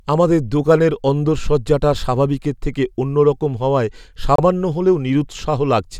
আমাদের দোকানের অন্দরসজ্জাটা স্বাভাবিকের থেকে অন্যরকম হওয়ায় সামান্য হলেও নিরুৎসাহ লাগছে